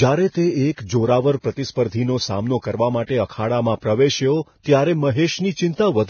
જ્યારે તે એક જોરાવર પ્રતિસ્પર્ધીનો સામનો કરવા માટે અખાડામાં પ્રવેશ્યો ત્યારે મહેશની ચિંતા વધી